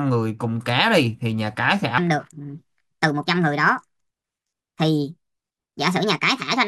người cùng cá đi thì nhà cái sẽ ăn được từ 100 người đó thì giả sử nhà cái thả cho